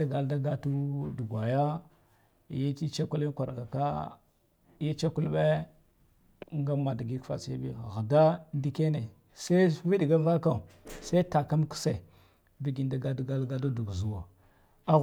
kadugal ta dughay yaci chikuɓe kwur gaka ya chikube gamadge fatsiya beyo nghadda dikiyane sai vinga vaka sai takum ketse bige da gatul gata dug zuwo a